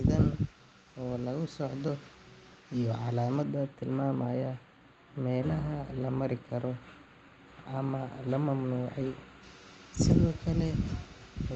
oo lagu socdo, iyo calamada tilmaamaya meelaha la mari karo ama la mamnuucay. Sidoo kale,